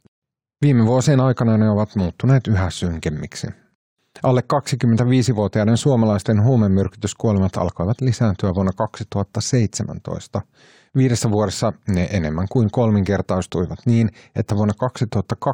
Viime vuosien aikana ne ovat muuttuneet yhä synkemmiksi. Alle 25-vuotiaiden suomalaisten huumemyrkytyskuolemat alkoivat lisääntyä vuonna 2017. Viidessä vuodessa ne enemmän kuin kolminkertaistuivat niin, että vuonna 2020